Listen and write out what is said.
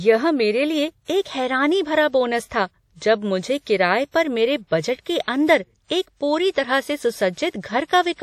यह मेरे लिए एक हैरानी भरा बोनस था जब मुझे किराए पर मेरे बजट के अंदर एक पूरी तरह से सुसज्जित घर का